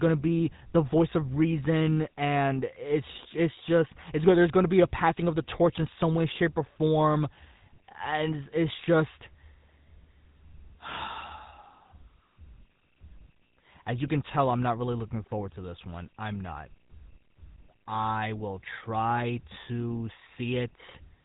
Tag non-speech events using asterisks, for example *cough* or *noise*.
going to be the voice of reason, and it's it's just it's good. There's going to be a passing of the torch in some way, shape, or form, and it's just *sighs* *sighs* As you can tell, I'm not really looking forward to this one. I'm not. I will try to see it